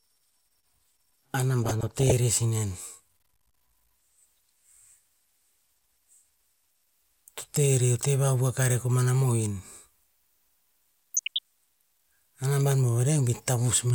anambano te rer sinen, to teh re te vavoa kai rer komana mohin, anambano re vir tavus